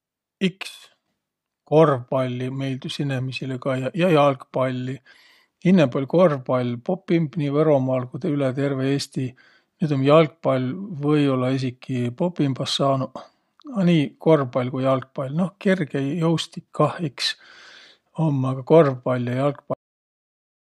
iks korvpalli miildüs inemiisile kaiaq, ja jalgpalli. Innemb oll' korvpall popimb nii Võromaal ku üle terve Eesti. Nüüd um jalgpall või-ollaq esiki popimbas saanuq. No nii kolvpall ku jalgpall. Noh, kegejoustik kah iks om, a korvpall ja jalgpall